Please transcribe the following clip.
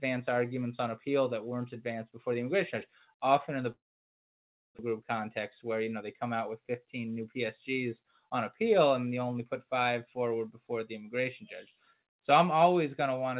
advance arguments on appeal that weren't advanced before the immigration judge, often in the group context where, you know, they come out with 15 new PSGs on appeal and they only put five forward before the immigration judge. So I'm always going to want